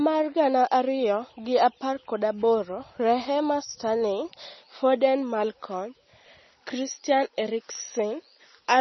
mar gana ariyo gi apar gi aboro: Raheem Sterling, Foden, Malcom, Christian Eriksen,